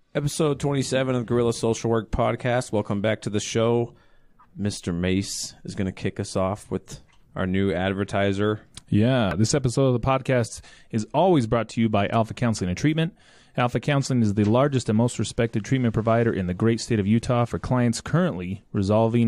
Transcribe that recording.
episode 27 of the Guerrilla Social Work Podcast. Welcome back to the show. Mr. Mace is going to kick us off with our new advertiser. Yeah, this episode of the podcast is always brought to you by Alpha Counseling and Treatment. Alpha Counseling is the largest and most respected treatment provider in the great state of Utah for clients currently resolving